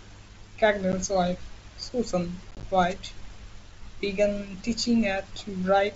Cracknell's wife, Susan White, began teaching at Brite